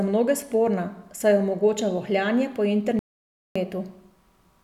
mnoge sporna, saj omogoča vohljanje po internetnem prometu.